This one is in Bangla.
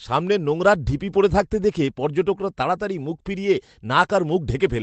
সামনে নোংরার ঢিবি পড়ে থাকতে দেখে পর্যটকরা তাড়াতাড়ি মুখ ফিরিয়ে নাক আর মুখ ঢেকে